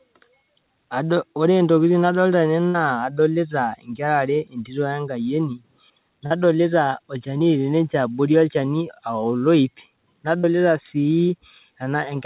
Ajo ore intokitin nadolita tene naa adolita inkera aare, etito we enkayioni. Nadolita olchani otii ninche abori olchani ah oloip. Nadolita sii